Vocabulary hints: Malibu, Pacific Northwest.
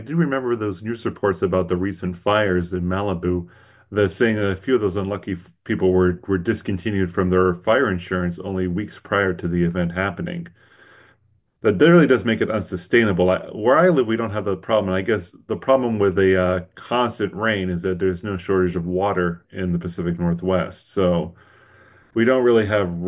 do remember those news reports about the recent fires in Malibu, the saying that a few of those unlucky f- people were were discontinued from their fire insurance only weeks prior to the event happening. That really does make it unsustainable. I, where I live, we don't have the problem. And I guess the problem with the uh, constant rain is that there's no shortage of water in the Pacific Northwest. So we don't really have